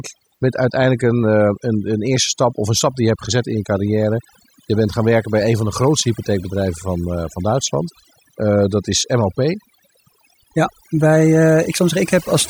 met uiteindelijk een, een, een, eerste stap of een stap die je hebt gezet in je carrière. Je bent gaan werken bij een van de grootste hypotheekbedrijven van, van Duitsland. dat is MLP. Ja, wij, ik zou zeggen, ik heb als